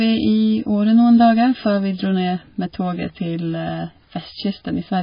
vi i Åre noen dager før vi dro ned med toget til vestkysten i